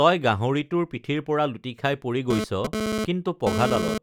তই গাহৰিটোৰ পিঠিৰ পৰা লুটিখাই পৰি গৈছ কিন্তু পঘাডালত